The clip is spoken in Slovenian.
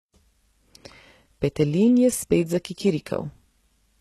Petelin je spet zakikirikal.